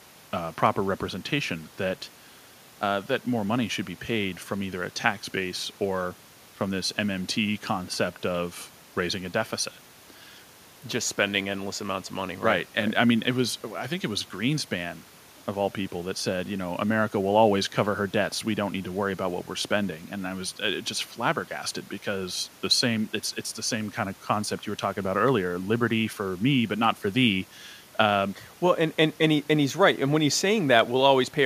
uh, proper representation that uh, that more money should be paid from either a tax base or from this MMT concept of raising a deficit just spending endless amounts of money, right? right? And I mean, it was I think it was Greenspan of all people that said, you know, America will always cover her debts. We don't need to worry about what we're spending. And I was uh, just flabbergasted because the same it's it's the same kind of concept you were talking about earlier, liberty for me but not for thee. Um, well, and and and, he, and he's right. And when he's saying that we'll always pay